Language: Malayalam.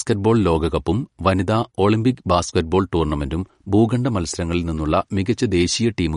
ബാസ്കറ്റ്ബോൾ ലോകകപ്പും വനിതാ ഒളിമ്പിക് ബാസ്കറ്റ്ബോൾ ടൂർണമെന്റും ഭൂഖണ്ഡ മത്സരങ്ങളിൽ നിന്നുള്ള മികച്ച ദേശീയ